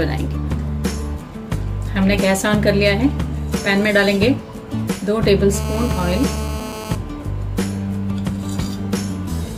बनाएंगे हमने gas on कर लिया है पैन में डालेंगे दो टेबलस्पून ऑयल